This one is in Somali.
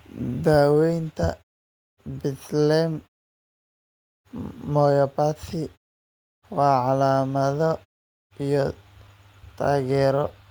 Daaweynta Behtlem myopathy waa calaamado iyo taageero.